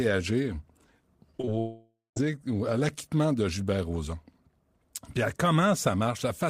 réagir au, verdict, à l'acquittement de Gilbert Rozon. Puis comment ça marche, la